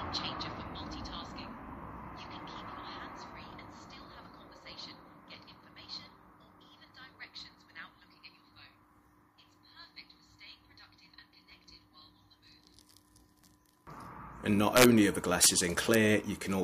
And not only are the glasses in clear, you can